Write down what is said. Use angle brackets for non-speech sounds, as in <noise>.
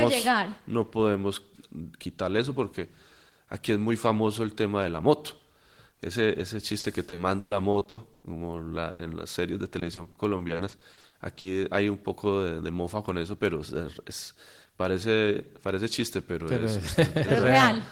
No podemos quitarle eso porque aquí es muy famoso el tema de la moto ese, ese chiste que te mando la moto, como en las series de televisión colombianas, aquí hay un poco de, mofa con eso, pero es, parece, parece chiste, pero, es, <laughs> real.